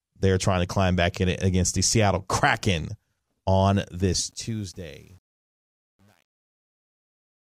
they're trying to climb back in it against the Seattle Kraken on this Tuesday night. By the way,